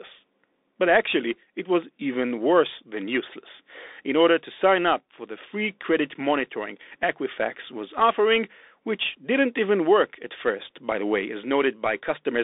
But actually, it was even worse than useless. In order to sign up for the free credit monitoring Equifax was offering, which didn't even work at first, by the way, as noted by customers